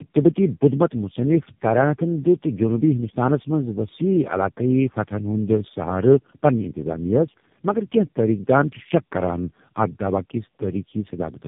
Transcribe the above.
تبتی بدھ مت مُصنف تراناتھن دِیُت جنوٗبی ہندوستانس منٛز ؤسیع علاقٲیی فتحن ہُنٛد سہارٕ پنٛنہِ انتظامیَس، مگر کٮ۪نٛہہ تٲریٖخ دان چھِ شک کران اَتھ داوٕ کِس تٲریٖخی صداقتَس